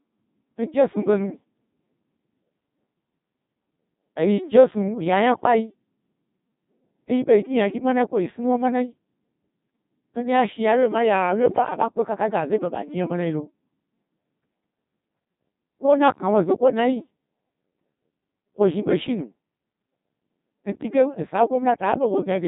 n jesnu ɓo nu, oyi n jesnu nya nyakpai, n yi ɓo nu, oyi n jesnu n ya nyakpai, n yi ɓo gyi nyagyi mana kwo yi sni nuwna manai, n na shi ya wye ma lai nya wyeba, a ɓa gyi nya manai lo kwo n na kna wo azokwo ye nayi, kwo zhni ɓo shinu, n twuge osa ngwomnata be wo gnage